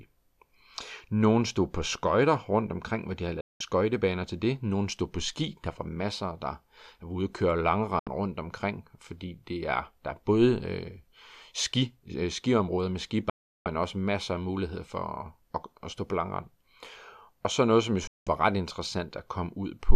Nogle stod på skøjter rundt omkring, hvor de havde lavet skøjtebaner til det. Nogle stod på ski. Der var masser, der var ude og køre langrand rundt omkring, fordi det er, der er både øh, ski, øh, skiområder med skibakker, men også masser af muligheder for at, at, at stå på langrand. Og så noget, som jeg var ret interessant at komme ud på